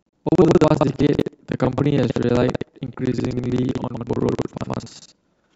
over the past decade the company has relied increasingly on borrowed funds